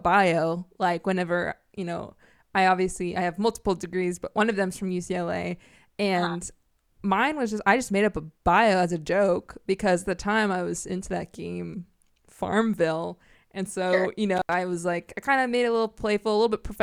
bio like whenever, you know, I obviously I have multiple degrees, but one of them's from UCLA uh-huh. and uh-huh. mine was just I just made up a bio as a joke because the time I was into that game Farmville and so, sure. you know, I was like I kind of made it a little playful, a little bit